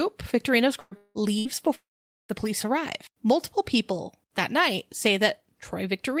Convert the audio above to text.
Victorino's group, leaves the police arrive. Multiple people that night say that Troy